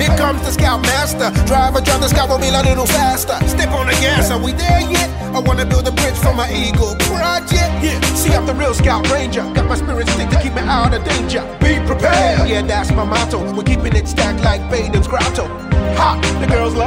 a little faster. Step on the gas, are we there yet? I wanna build a bridge for my Eagle project. Yeah, see, I'm the real scout ranger. Got my spirit stick to keep me out of danger. Be prepared. Yeah, that's my motto. We're keeping it stacked like Baden's grotto. Ha! The girls